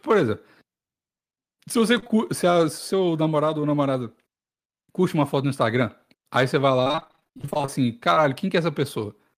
por exemplo, se você se, a, se seu namorado ou namorada curte uma foto no Instagram, aí você vai lá e fala assim, caralho, quem que é essa pessoa?